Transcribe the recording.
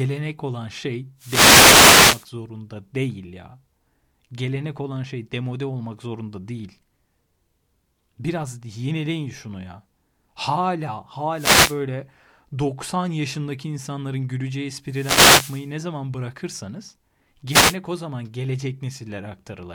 Gelenek olan şey demode olmak zorunda değil ya. Gelenek olan şey demode olmak zorunda değil. Biraz yenileyin şunu ya. Hala hala böyle 90 yaşındaki insanların güleceği espriler yapmayı ne zaman bırakırsanız gelenek o zaman gelecek nesillere aktarılacak.